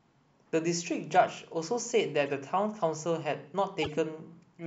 the district judge also said that the town council had not taken